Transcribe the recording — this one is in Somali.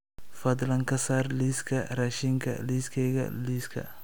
fadlan ka saar liiska raashinka liiskayga liiska